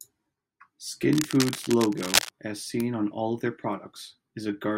Skin Food's logo, as seen on all of their products, is a